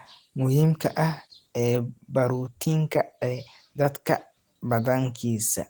muhiimka ah ee borotiinka ee dadka badankiisa.